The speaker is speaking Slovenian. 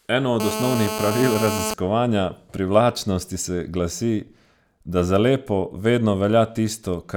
Eno od osnovnih pravil raziskovanja privlačnosti se glasi, da za lepo vedno velja tisto,